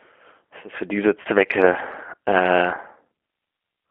Es ist für diese Zwecke äh,